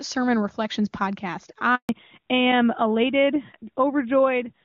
sermon reflections podcast. I am elated, overjoyed,